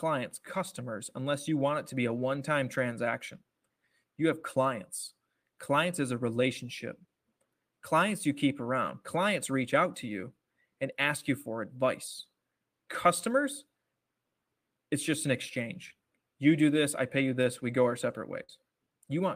clients customers unless you want it to be a one time transaction. You have clients. Clients is a relationship. Clients you keep around. Clients reach out to you and ask you for advice. Customers, it's just an exchange. You do this, I pay you this, we go our separate ways. You want